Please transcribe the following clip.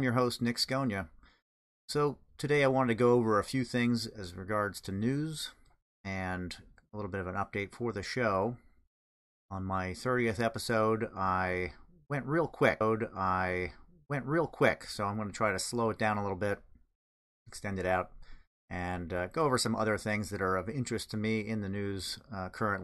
your host, Nic Scogna. So today I wanted to go over a few things as regards to news and a little bit of an update for the show. On my 30th episode, I went real quick, so I'm going to try to slow it down a little bit, extend it out, and uh, go over some other things that are of interest to me in the news uh, currently.